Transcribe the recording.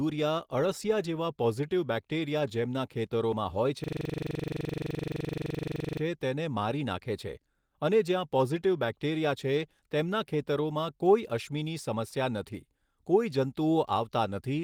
urea અળસિયા જેવા positive bacteria જેમના ખેતરોમાં હોય છે તેને મારી નાખે છે અને જ્યાં પોઝિટિવ બેક્ટેરિયા છે, તેમના ખેતરોમાં કોઈ અશ્મિની સમસ્યા નથી, કોઈ જંતુઓ આવતા નથી